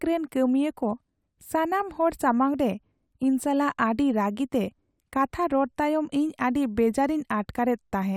ᱨᱮᱱ ᱠᱟᱹᱢᱤᱭᱟᱹ ᱠᱚ ᱥᱟᱱᱟᱢ ᱦᱚᱲ ᱥᱟᱢᱟᱝ ᱨᱮ ᱤᱧ ᱥᱟᱞᱟᱜ ᱟᱹᱰᱤ ᱨᱟᱹᱜᱤᱛᱮ ᱠᱟᱛᱷᱟ ᱨᱚᱲ ᱛᱟᱭᱚᱢ ᱤᱧ ᱟᱹᱰᱤ ᱵᱮᱡᱟᱨ ᱤᱧ ᱟᱴᱠᱟᱨᱣᱫ ᱛᱟᱦᱤᱸ